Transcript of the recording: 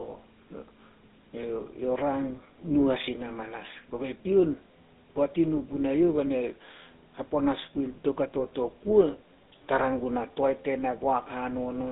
o. Yo rang nu as ina manas. Kobe pion, poat i nu punai youh, bai na haponas gun toukato to kuo, tara guna toae tena boak hanon